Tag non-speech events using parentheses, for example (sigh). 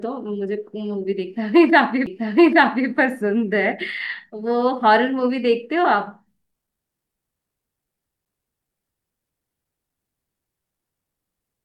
तो मुझे मूवी देखना भी (laughs) काफी पसंद है वो हॉरर मूवी देखते हो आप अरे